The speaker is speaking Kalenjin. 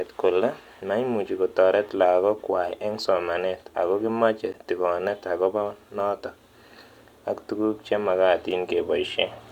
kole maimuchi kotaret lakok kwai eng' somanet ako kimache tikonet akopo notok ak tuguk che magatin kepoishe